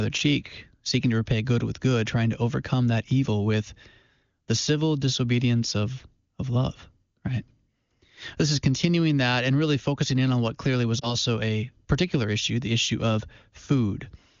other cheek, seeking to repay good with good, trying to overcome that evil with the civil disobedience of, of love. Right. This is continuing that and really focusing in on what clearly was also a particular issue the issue of food,